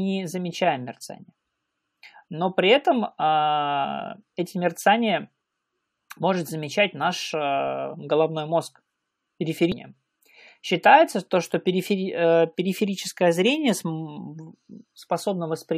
не замечаем мерцание. Но при этом э, эти мерцания может замечать наш э, головной мозг периферическим зрением. Считается то, что перифери, э, периферическое зрение см, способно